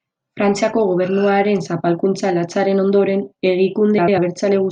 Frantziako gobernuaren zapalkuntza latzaren ondoren, higikunde abertzale